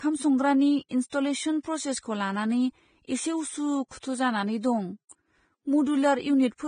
ओंखाम संग्रानि इनस्टलेशन प्रसेसखौ लानानै एसे उसुखुथु जानानै दं। मडुलार इउनिटफोरखौ